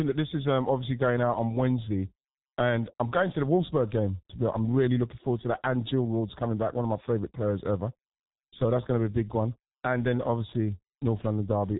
that this is um, obviously going out on Wednesday. And I'm going to the Wolfsburg game. To be, honest. I'm really looking forward to that. And Jill Roord coming back, one of my favourite players ever. So that's going to be a big one. And then obviously North London Derby